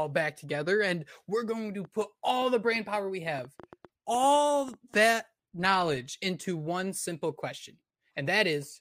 back together, and we're going to put all the brain power we have, all that knowledge, into one simple question, and that is,